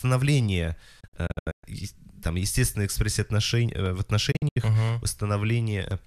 восстановление э, там естественной экспрессии отношений, э, в отношениях, угу. восстановление